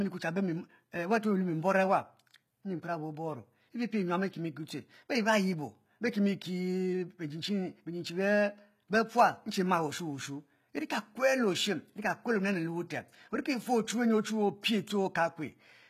belu otumo che mi mbora wab nyi mkpera bo oboro be pipie nyuam bekimi yue beyiba yibo bekimi kibe nchi nchi befual nch ma wushu iri ka kue le oshim irika kue le onenu le wutem ori ki fefe ochuwue nyi opie kakua fe